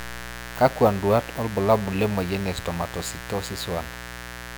Kakwa nduat wobulabul lemoyian e stomatocytosis I?